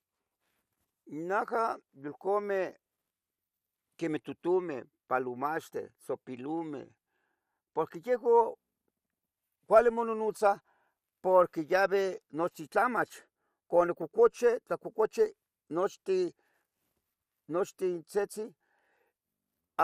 Nican yolcomeh, quemeh totumeh, palomaxten, tzohpilomeh porque yehuan cuali mononotzah poque yaveh nochi tlamach cuando cohcocheh nochtin, nochtintzitzin